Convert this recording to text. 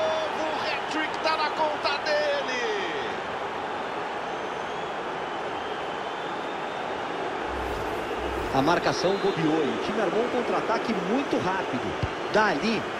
o hat-trick está na conta dele. A marcação bobeou e o time armou um contra-ataque muito rápido. Dali